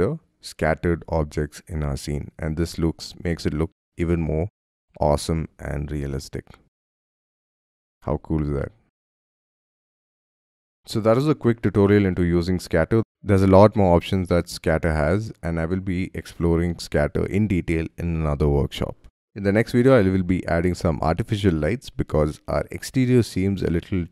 the scattered objects in our scene and this looks makes it look even more awesome and realistic. How cool is that? So that is a quick tutorial into using Skatter. There's a lot more options that Skatter has and I will be exploring Skatter in detail in another workshop. In the next video, I will be adding some artificial lights because our exterior seems a little